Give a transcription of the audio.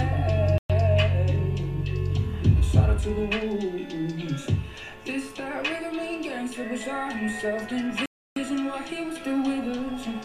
the wolves that rhythm and gangster beside himself Envision what he was doing with us